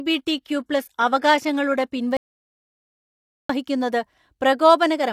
LGBTQ plus അവകാശങ്ങളുടെ പിൻവലിക്കലിന് വഹിക്കുന്നത് പ്രകോപനകരമാണ്.